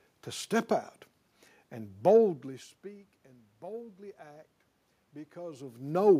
to step out and boldly speak and boldly act because of knowing